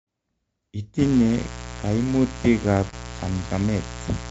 itinye kaimutig ab chamjamet